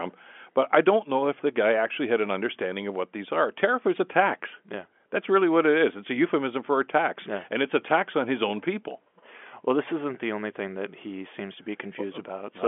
but I don't know if the guy actually had an understanding of what these are. Tariff is a tax. Yeah. That's really what it is. It's a euphemism for a tax, yeah. and it's a tax on his own people. Well, this isn't the only thing that he seems to be confused well, uh, about. So